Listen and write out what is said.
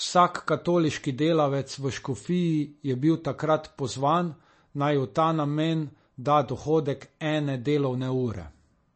Vsak katoliški delavec v škofiji je bil takrat pozvan, naj v ta namen da dohodek ene delovne ure.